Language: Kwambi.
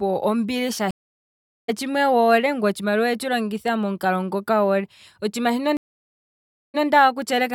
ombili shaashi tshimwe woole, ngweye otshimaliwa owetshi longitha momukalo ngoka woole, otshiima shino ondaala oku tsheeleka